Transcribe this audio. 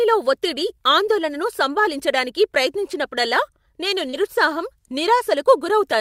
ఒత్తిడి, ఆందోళనను సంభాళించడానికి ప్రయత్నించినప్పుడల్లా నేను నిరుత్సాహం, నిరాశలకు గురవుతాను.